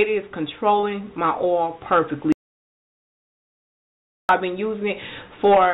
it is controlling my oil perfectly i've been using it for